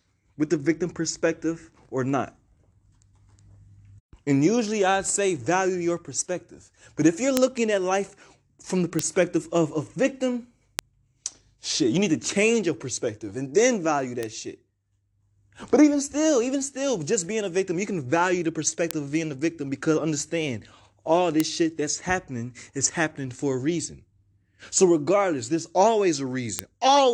with the victim perspective or not. And usually I'd say value your perspective. But if you're looking at life from the perspective of a victim, shit, you need to change your perspective and then value that shit. But even still, even still, just being a victim, you can value the perspective of being a victim because understand all this shit that's happening is happening for a reason. So regardless, there's always a reason, always